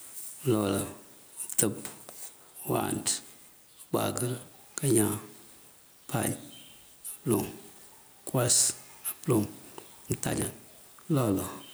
ёloolan, kёtёb, kёwáanţ, kёbáakёr, kañan, páaj nápёloŋ, kёwas nápёloŋ, untáajá, ёloolan,